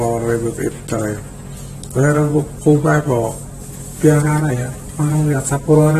aoro evo epitaroia oearova koupaepa o pia raraia oara vuia koporoaravi